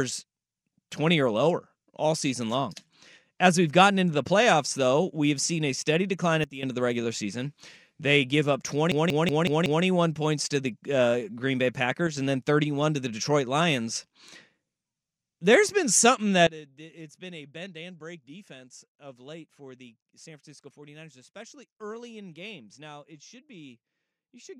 20 or lower all season long. As we've gotten into the playoffs, though, we have seen a steady decline at the end of the regular season. They give up 21 points to the uh, Green Bay Packers and then 31 to the Detroit Lions. There's been something that it, it's been a bend and break defense of late for the San Francisco 49ers, especially early in games. Now, it should be you should give credit where credit